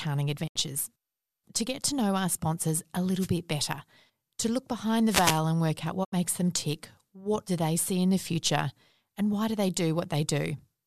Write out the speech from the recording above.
accounting adventures to get to know our sponsors a little bit better, to look behind the veil and work out what makes them tick, what do they see in the future, and why do they do what they do.